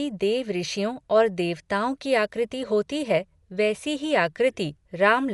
देवऋषियों और देवताओं की आकृति होती है, वैसी ही आकृति राम